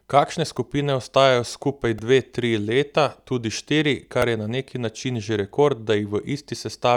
Kakšne skupine ostajajo skupaj dve, tri leta, tudi štiri, kar je na neki način že rekord, da jih v isti sestavi